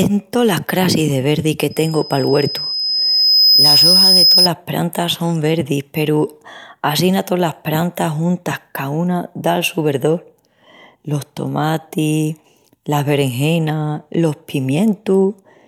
en tolas crassis de verdi que tengu pal güertu. Las ojas de tolas prantas son verdis peru assina tolas prantas juntas caúna da'l su verdol. Los tomatis, las beregenas, los pimientus,